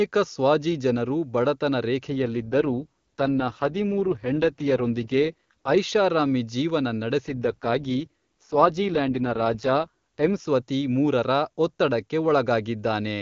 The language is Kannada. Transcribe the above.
ಸ್ವಾಜಿ ಜನರು ಬಡತನ ರೇಖೆಯಲ್ಲಿದ್ದರೂ ತನ್ನ ಹದಿಮೂರು ಹೆಂಡತಿಯರೊಂದಿಗೆ ಐಷಾರಾಮಿ ಜೀವನ ನಡೆಸಿದ್ದಕ್ಕಾಗಿ ಸ್ವಾಜಿಲ್ಯಾಂಡ್ನ ರಾಜ ಎಮ್ಸ್ವತಿ ಮೂರರ ಒತ್ತಡಕ್ಕೆ ಒಳಗಾಗಿದ್ದಾನೆ.